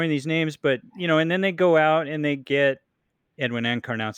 these names, but you know, and then they go out and they get Edwin